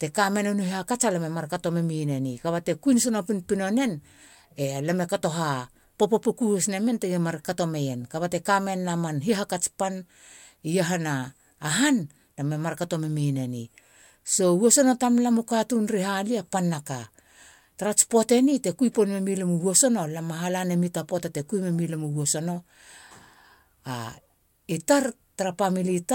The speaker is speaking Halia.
te ka menen u hakats a lam e mar kato maman eni. te kuin sono pinpino nen e lam e kato ha popo puku has namen tigi mar kato meien. koba te kamenen a man hihakats pan iahana han lam e mar kato memien eni. wisono tamlam u katun ri halia panaka tarats puate ni te kui pon memu lam u wesono lam ma hala nai ta poata te kui memi lam u wesono i tar tara pamili